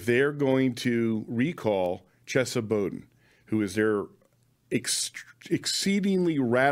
they're going to recall Chesa Bowden, who is their ex- exceedingly